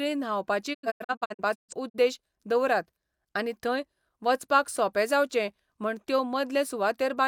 न्हावपाचीं घरां बांदपाचो उद्देश दवरात आनी थंय वचपाक सोंपें जावचें म्हण त्यो मदले सुवातेर बांदात.